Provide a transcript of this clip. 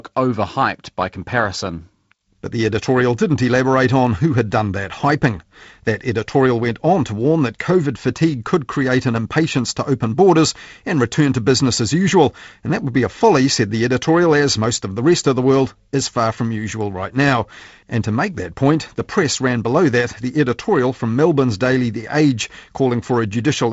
overhyped by comparison. But the editorial didn't elaborate on who had done that hyping. That editorial went on to warn that COVID fatigue could create an impatience to open borders and return to business as usual, and that would be a folly, said the editorial, as most of the rest of the world is far from usual right now. And to make that point, the press ran below that the editorial from Melbourne's daily The Age calling for a judicial